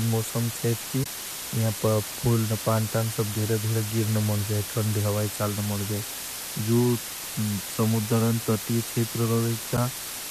मौसम है कि यहाँ फूल न पांटान सब धिरधिर गिरन मन जाएं, थंदी हवाई चालन मन जाएं। यूद, समुदरन, तटी छेतर रोभे चा,